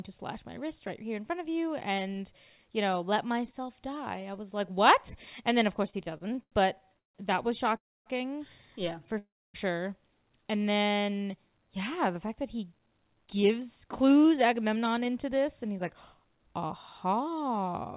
to slash my wrist right here in front of you and, you know, let myself die. I was like, what? And then, of course, he doesn't, but that was shocking. Yeah. For sure. And then, yeah, the fact that he gives clues Agamemnon into this and he's like, aha,